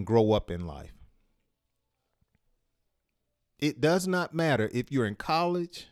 grow up in life. It does not matter if you're in college,